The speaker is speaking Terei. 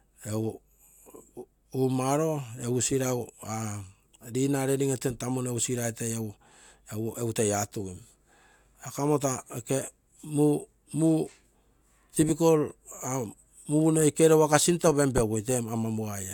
egu dinner redi erugu toi egu simaro egu tamugogino egu toi egu atugim. Akamo taa oke muu difficult, muu noikegere waka sinto openpio ugue fee ama mugaie